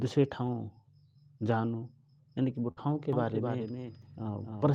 दुसरे ठाउ जानो यनिकि बो ठाउके बारेमे प्रस्ट्यानो